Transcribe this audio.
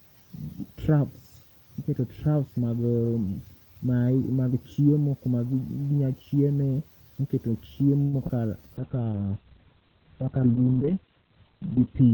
troughs iketo troughs mag mag chiemo iketo chiemo kaka lumbe gi pi.